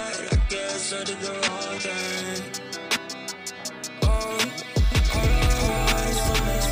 I guess I did the wrong thing.